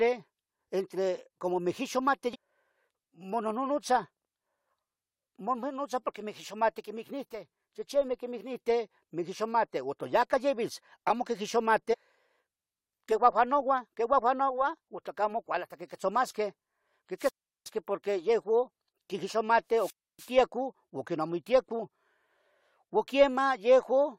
entre. como mihixohomateh monohnonutzah, monohnonutzah porque. mihixomateh quimeh icniteh chichimeh, chichimeh quiemeh icniteh. mihixomateh otojahca yivis, quiquixomateh quiuahuanouah. quiuahuanouah o tlocamo cuale hasta quequetzomasqueh, quequetzomasqueh porque yehuon, quiquixmateh itiecu, oquiniamo itiecu u quiemah yehoun